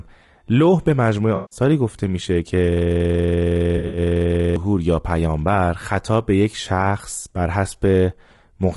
لوح به مجموعه آثاری گفته میشه که ظهور یا پیامبر خطاب به یک شخص بر حسب